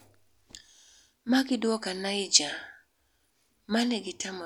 ma giduoka Niger ma negitamorea